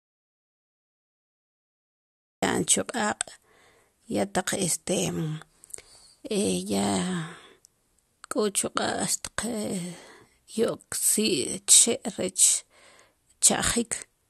xtiqya'n chu q'aaq' ya taq este ya k'o chu q'aaq' tyo'k si' chxe' rech tcha'jik